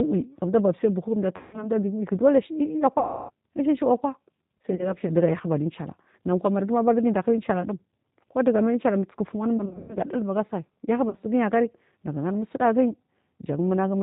uwulidu a sai buhu buaɗugu dole seli elel akwa isheshewa akwa sai shena dugu a yahba adu in chala nagu kwa margi ma abar dugu inda kra ga in chada dum kodugamai inchal musugu fu wandu margi gadilba gasi yah basugin agari nagu a yar musu dagu guda jan munagumai